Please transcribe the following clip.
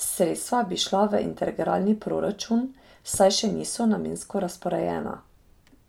Sredstva bi šla v integralni proračun, saj še niso namensko razporejena.